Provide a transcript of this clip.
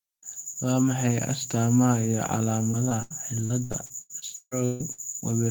Waa maxay astaamaha iyo calaamadaha cillada Sturge Weberka?